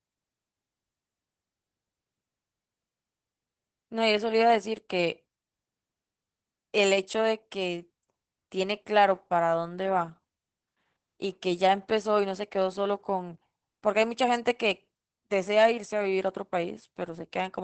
No, y eso le iba a decir que el hecho de que tiene claro para dónde va y que ya empezó y no se quedó solo con, porque hay mucha gente que desea irse a vivir a otro país, pero se quedan como,